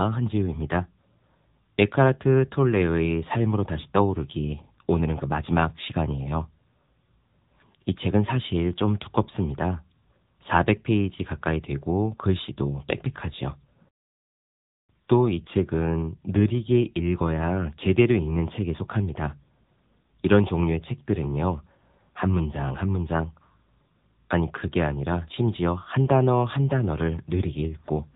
한지우입니다. 에카르트 톨레의 삶으로 다시 떠오르기 오늘은 그 마지막 시간이에요. 이 책은 사실 좀 두껍습니다. 400페이지 가까이 되고 글씨도 빽빽하지요. 또 이 책은 느리게 읽어야 제대로 읽는 책에 속합니다. 이런 종류의 책들은요. 한 문장 한 문장 아니, 그게 아니라 심지어 한 단어 한 단어를 느리게 읽고